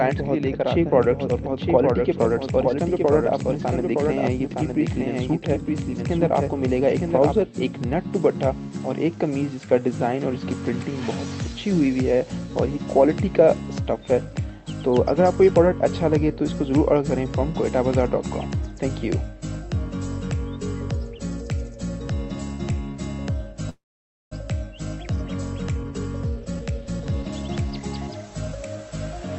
clients के लिए लेकर आता है बहुत अच्छे प्रोडक्ट्स और बहुत क्वालिटी के प्रोडक्ट्स और इस टाइम जो प्रोडक्ट आप अपने सामने देख रहे हैं ये थ्री पीस लीलन सूट है इसके अंदर आपको मिलेगा एक ट्राउज़र एक नट टू बट्टा और एक कमीज़ जिसका डिज़ाइन और इसकी प्रिंटिंग बहुत अच्छी हुई हुई है और ये क्वालिटी का स्टफ़ है तो अगर आपको ये प्रोडक्ट अच्छा लगे तो इसको ज़रूर ऑर्डर करें फ्रॉम कोयटा बाज़ार डॉट कॉम थैंक यू